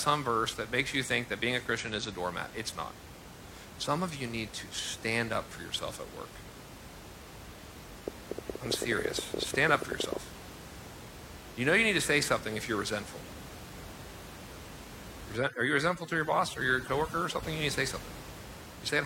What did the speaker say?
some verse that makes you think that being a Christian is a doormat. It's not. Some of you need to stand up for yourself at work. I'm serious. Stand up for yourself. You know you need to say something if you're resentful. Resent, are you resentful to your boss or your coworker or something? You need to say something. You say it